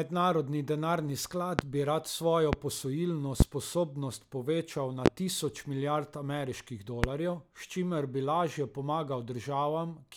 Mednarodni denarni sklad bi rad svojo posojilno sposobnost povečal na tisoč milijard ameriških dolarjev, s čimer bi lažje pomagal državam, ki